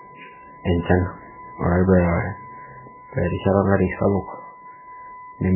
enchan ore ake paa erishata olarin sapuk